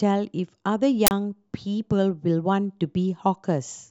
tell if other young people will want to be hawkers